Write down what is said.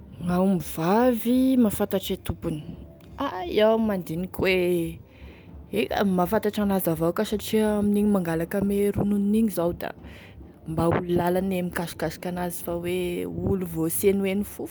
Gn'aomby vavy mahafantatry e tompony ah iaho mandiniky hoe e da mahafantatry an'azy avao ka satria amin'igny mangalaky ame rononony igny zao da mba olo lalane e mikasikasika an'azy, fa hoe olo vo sy henoheno fofony,